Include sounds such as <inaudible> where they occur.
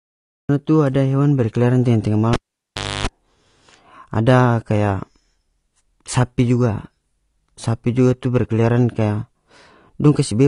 sana tu ada hewan berkeliaran tenga-tenga malam <noise> ada kaya sapi juga sapi juga tu berkeliaran kaya <noise> dong kase